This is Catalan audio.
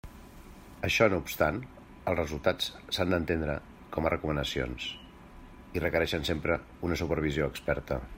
Això no obstant, els resultats s'han d'entendre com a recomanacions, i requereixen sempre una supervisió experta.